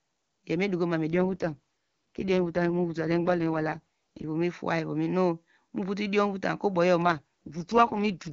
iyor medukoma mu idiom votam, ko idiom votam nu igboli miwola voto okonu midu